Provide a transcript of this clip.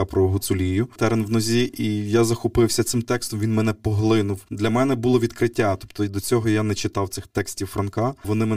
про гуцулію терен в нозі. І я захопився цим текстом. Він мене поглиб поглинув. Для мене було відкриття. Тобто до цього я не читав цих текстів Франка. Вони мене